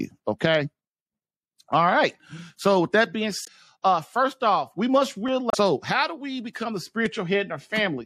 you. Okay. All right. So with that being said, Uh, first off, we must realize. So how do we become the spiritual head in our family?